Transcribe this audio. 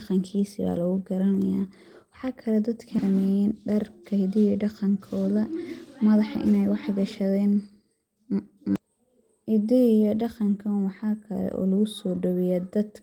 dhaqankiisi ayaa lagu garanayaa . Maxa kale ay dadkaan sameyaan ,dharka hiddaha iyo dhaqankooda ,madax iney wax gashadeeen .Hiddaha iyo dhaqankan waxa kale oo lagusoo dhaweyaa dadka